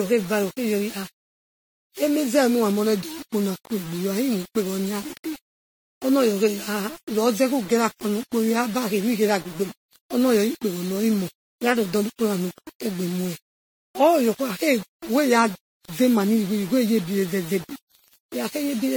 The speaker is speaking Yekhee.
oyakheval okhe yori ha emeze nara redu nakpong ruegbe forbroikprego mirarede onoyori naharoze uyevnquonakp yobakhemyes ikhera gbebeme omiorikpegorona orimo yaredoneckp ranuke egbemule or ojaes, ukheys zermanrigho inigno ey otorrezezebe rekhakhey o